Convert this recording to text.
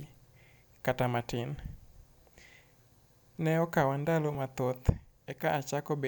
kata matin ne okawa ndalo mathoth eka achako